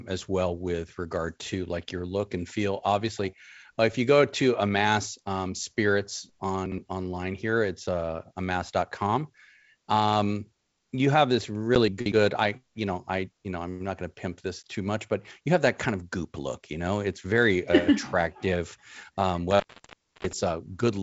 as well with regard to like your look and feel. Obviously, uh, if you go to Amass um, Spirits on online here, it's uh, amass.com. Um, you have this really good i you know i you know i'm not going to pimp this too much but you have that kind of goop look you know it's very attractive um, it's uh, good